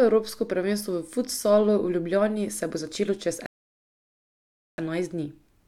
evropsko prvenstvu v futsalu v Ljubljani se bo začelo čez enajst dni.